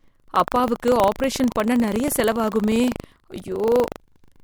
அப்பாவுக்கு ஆபரேஷன் பண்ண நெறைய செலவு ஆகுமே, அய்யோ.